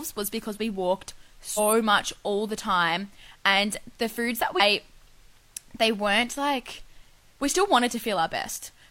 was because we walked so much all the time. And the foods that ate, they weren't like, we still wanted to feel our best.